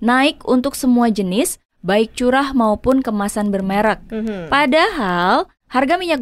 naik untuk semua jenis baik curah maupun kemasan bermerek. Mm-hmm. Padahal Harga minyak